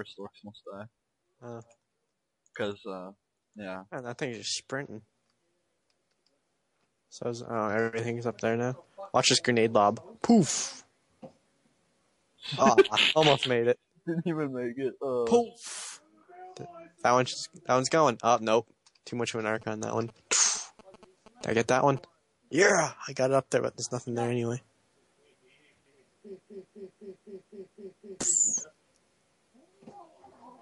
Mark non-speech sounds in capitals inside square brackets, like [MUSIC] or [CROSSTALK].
first Orcs Must Die. Uh. Because uh, uh, yeah. And that thing's just sprinting. So oh, everything's up there now. Watch this grenade lob. Poof. [LAUGHS] Ah, almost made it. Didn't even make it. Uh... Poof. That one's that one's going. Oh nope, too much of an arc on that one. Did I get that one? Yeah, I got it up there, but there's nothing there anyway.